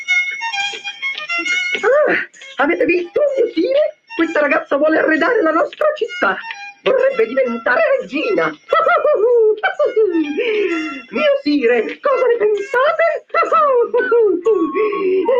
Avete visto, mio sire? Questa ragazza vuole arredare la nostra città. Vorrebbe diventare regina. Mio sire, cosa ne pensate?